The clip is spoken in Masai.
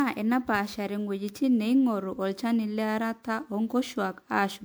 enepaashari iwuejitin neeing'oru olchani learata oonkoshuuak aashu